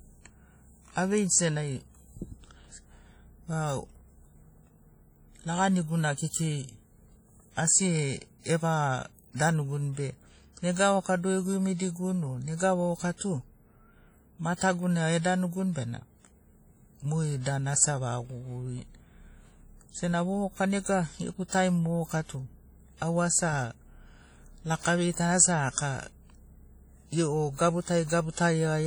aveini senagi varau laganigu na kekei asi evaga danuguni be nega vovoka dogegu imidiguni, o nega vovoka tu matagu na edanuguni bena mogeri danu asi avaga gugururini. Sena vovoka nega, gegu taim vovoka tu au asi a laka vigitani asi araka rigo gabutari gabutari gari